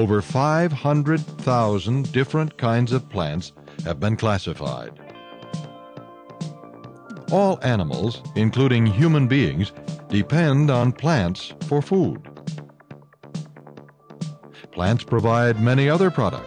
Over 500,000 different kinds of plants have been classified. All animals, including human beings, depend on plants for food. Plants provide many other products